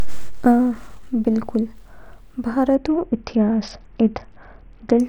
अ, बिल्कुल। भारतऊ इतिहासऊ इद